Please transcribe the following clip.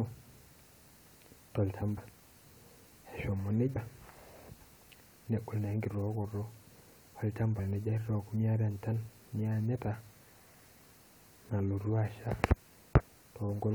tolchamba eshomo nejia ,negol naa enkitookoto olchamba tenimiyata enchan niyanyita nalotu asha toonkolong'i